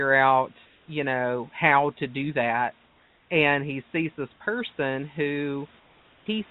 out, you know, how to do that. And he sees this person who he